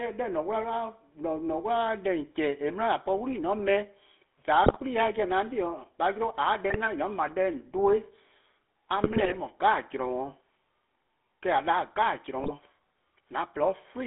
:an-a 'wla-a deh :on chehn-a :eh :korn-a 'di :an po-a 'wlii :mor :on 'ble-eh, :za 'o 'wlii-a jeh :on 'da 'on 'bei' a 'yle :a 'ye deh 'na, :mor :on 'ble deh :yee :on dhen-eh, :yee' a dele', eh :mor zorn 'jeh :nor 'o. :eh-: :a 'da-dih zorn 'jeh nor. :mor an :porluh free,